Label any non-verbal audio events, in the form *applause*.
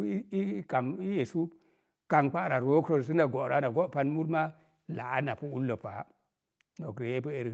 ii i doosu kam i esu kangba ara rook rəz səna girə ana go'pan urmaa *unintelligible* pu ullə paa. Nok riik, epa erək